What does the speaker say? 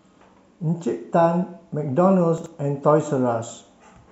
Encik Tan McDonald's and Toys